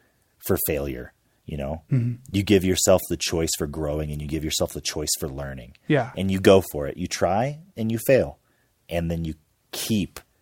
for failure you know mm-hmm. you give yourself the choice for growing and you give yourself the choice for learning yeah and you go for it you try and you fail and then you keep